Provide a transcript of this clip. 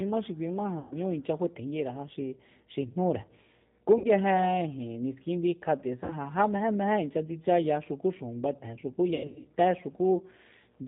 kuima xi kui ma nñú inchya fae tjenguire ja xi- xi jnúre ku nguije ijin niskindi kjat'esa ja ja mejemeje inchya tsichaya xuku xujun faetjen xuku yanite xuku